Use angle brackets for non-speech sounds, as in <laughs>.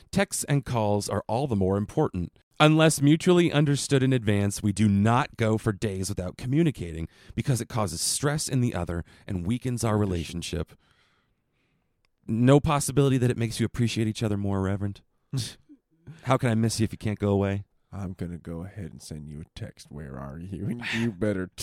texts and calls are all the more important. Unless mutually understood in advance, we do not go for days without communicating because it causes stress in the other and weakens our relationship. No possibility that it makes you appreciate each other more, Reverend? <laughs> How can I miss you if you can't go away? I'm going to go ahead and send you a text. Where are you? And you better